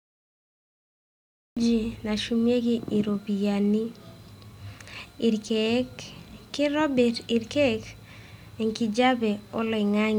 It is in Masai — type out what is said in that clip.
ewueji neshumieki iropiyiani, irkeek kitobirr irkeek enkijape oloing'ang'e